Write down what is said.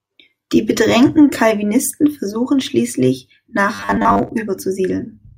Die bedrängten Calvinisten versuchten schließlich, nach Hanau überzusiedeln.